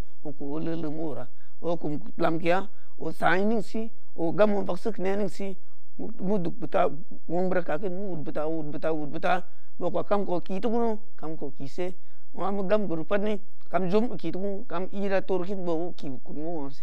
ōko o loō lom ōra okum ki lemkeya osāa nensi ōgam wongvagi ki nenengsi mu dobbi taa wongbaru ki akin mu wud bi taa wud bi taa wudbi taa boo ko kam bi kitikunu kam koo bu ki sen wogaa mu gam boro kum jum bikitu kum, kam ira, turu kin ki bu kud mu wong sai.